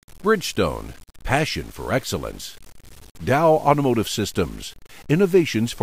Bridgestone, passion for excellence, Dow Automotive Systems, innovations for